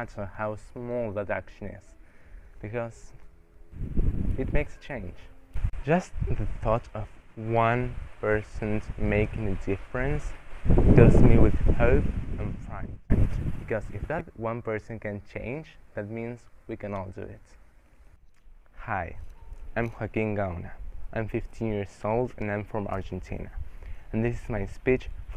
matter how small that action is, because it makes a change. Just the thought of one person making a difference fills me with hope and pride. Because if that one person can change, that means we can all do it. Hi, I'm Joaquin Gauna. I'm 15 years old and I'm from Argentina. And this is my speech